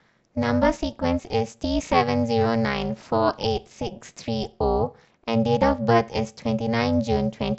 number sequence is T seven zero nine four eight six three O and date of birth is twenty nine June twenty